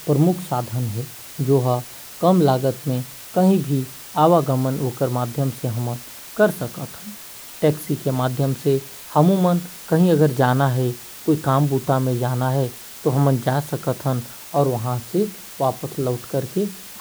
प्रमुख साधन है। टैक्सी से आसानी से कही भी आ जा सकत ही। ओकर माध्यम से कहीं भी काम बुता में जाना है तो हमन जा सकत ही।